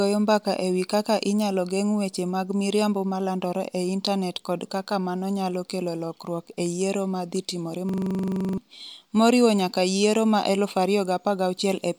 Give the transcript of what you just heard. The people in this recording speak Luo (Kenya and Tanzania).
goyo mbaka e wi kaka inyalo geng' weche mag miriambo ma landore e intanet kod kaka mano nyalo kelo lokruok e yiero ma dhi timore moriwo nyaka yiero ma 2016 e